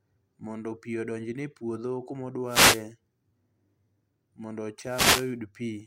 mondo pii odonjne e puodho kuma odware mondo chambe oyud pii